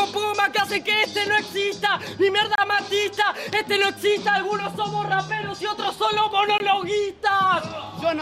más que hace que este no exista. Ni mierda este no existe, algunos somos raperos y otros solo monologuistas. Yo